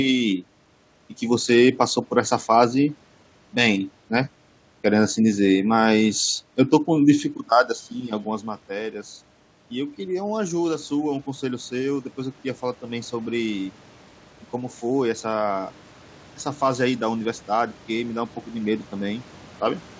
e, e que você passou por essa fase bem, né? querendo assim dizer, mas eu tô com dificuldade assim em algumas matérias e eu queria uma ajuda sua, um conselho seu. Depois eu queria falar também sobre como foi essa essa fase aí da universidade, porque me dá um pouco de medo também, sabe?